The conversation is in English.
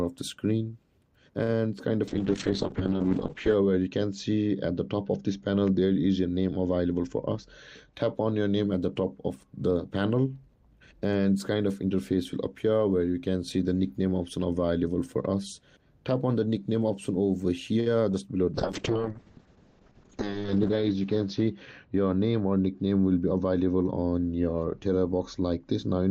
of the screen and kind of interface or panel will appear where you can see at the top of this panel there is your name available for us tap on your name at the top of the panel and this kind of interface will appear where you can see the nickname option available for us tap on the nickname option over here just below the avatar and you guys you can see your name or nickname will be available on your Terabox like this now in